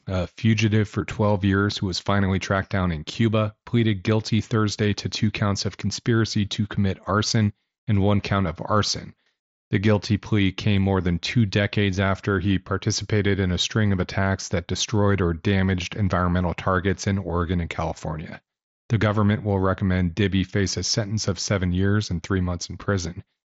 a fugitive for 12 years who was finally tracked down in Cuba, pleaded guilty Thursday to two counts of conspiracy to commit arson and one count of arson. The guilty plea came more than two decades after he participated in a string of attacks that destroyed or damaged environmental targets in Oregon and California. The government will recommend Dibee face a sentence of seven years and three months in prison.